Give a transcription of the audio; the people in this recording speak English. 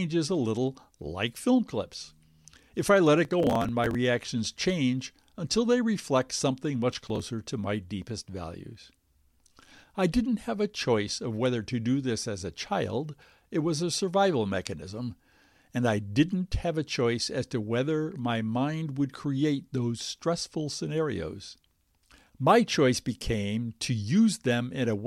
changes a little, like film clips. If I let it go on, my reactions change until they reflect something much closer to my deepest values. I didn't have a choice of whether to do this as a child, it was a survival mechanism, and I didn't have a choice as to whether my mind would create those stressful scenarios. My choice became to use them in a